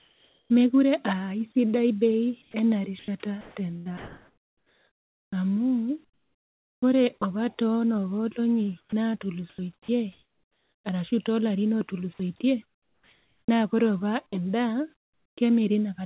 Mekuree aa aisidai bei ena rishata tendaa, amu ore opa too inoopa olong'i naatulusoiye arashu too ilarin ootulusoitie, naa ore opa endaa naa kemiri Ina